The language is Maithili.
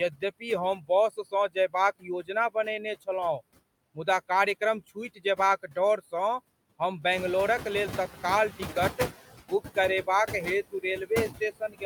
यद्यपि हम बससँ जयबाक योजना बनेने छलहुँ मुदा कार्यक्रम छुटि जयबाक डरसँ हम बैंगलोरक लेल तत्काल टिकट बुक करेबाक हेतु रेलवे स्टेशन